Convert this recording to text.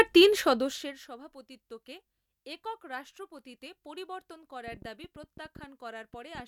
তিন সদস্যের সভাপতিত্বকে একক রাষ্ট্রপতিতে পরিবর্তন করার দাবি প্রত্যাখ্যান করার পরে